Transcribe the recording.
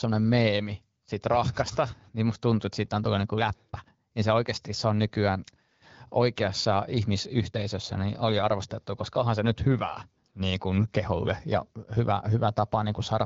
semmoinen meemi siitä rahkasta, niin musta tuntuu, että siitä on tullut niin kuin läppä. niin se oikeasti se on nykyään oikeassa ihmisyhteisössä niin oli arvostettu, koska onhan se nyt hyvää niin kuin keholle ja hyvä, hyvä tapa niin kuin saada